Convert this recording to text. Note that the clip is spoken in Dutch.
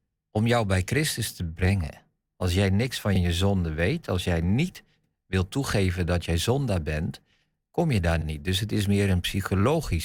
om jou bij Christus te brengen. Als jij niks van je zonde weet, als jij niet wil toegeven dat jij zondaar bent, kom je daar niet. Dus het is meer een psychologische